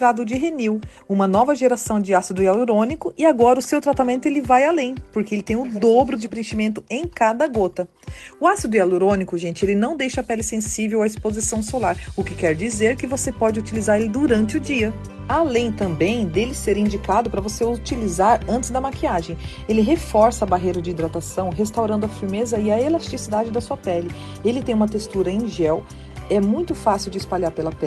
de Renil, uma nova geração de ácido hialurônico e agora o seu tratamento ele vai além, porque ele tem o dobro de preenchimento em cada gota. O ácido hialurônico, gente, ele não deixa a pele sensível à exposição solar, o que quer dizer que você pode utilizar ele durante o dia. Além também dele ser indicado para você utilizar antes da maquiagem. Ele reforça a barreira de hidratação, restaurando a firmeza e a elasticidade da sua pele. Ele tem uma textura em gel, é muito fácil de espalhar pela